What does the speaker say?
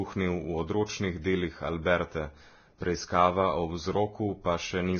izbruhnil v odročnih delih Alberte, preiskava o vzroku pa še ni